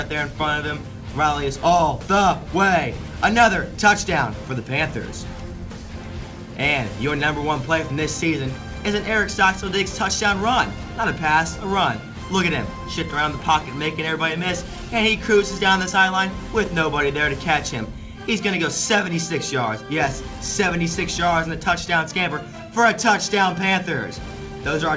right there in front of him. Riley is all the way. Another touchdown for the Panthers. And your number one play from this season is an Eric Stockstill Diggs touchdown run. Not a pass, a run. Look at him, shifting around the pocket, making everybody miss, and he cruises down the sideline with nobody there to catch him. He's going to go 76 yards. Yes, 76 yards in the touchdown scamper for a touchdown Panthers. Those are our